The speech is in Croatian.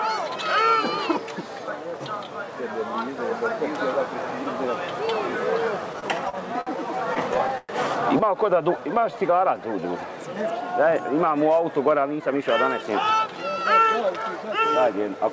Ima ko da, imaš cigara tu, Đuri? Imam u autu gore, ali nisam išao danas. Nisam. Ajde, ako